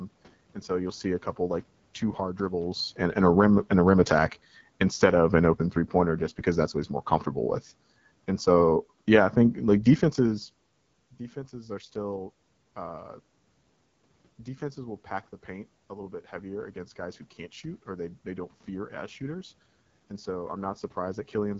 And so you'll see a couple like two hard dribbles and, and a rim and a rim attack instead of an open three pointer just because that's what he's more comfortable with. And so yeah, I think like defenses defenses are still uh defenses will pack the paint a little bit heavier against guys who can't shoot or they they don't fear as shooters. And so I'm not surprised that Killian's